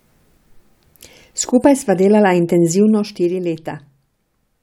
Skupaj sva delala intenzivno štiri leta.